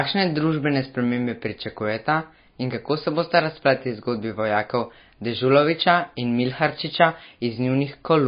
Kakšne družbene spremembe pričakujeta in kako se bosta razpletli zgodbi vojakov Dežulovića in Milharčiča iz njunih